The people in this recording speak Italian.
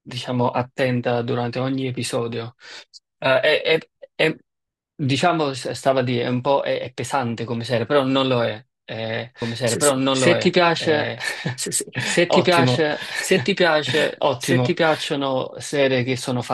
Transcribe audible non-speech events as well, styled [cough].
diciamo, attenta durante ogni episodio. Eh, è, è- è- diciamo, s- stava a dire, è un po' è, è pesante come serie, però non lo è. Eh, se, se- se ti piace, [laughs] ottimo. Se ti piace, se ti piacciono serie che sono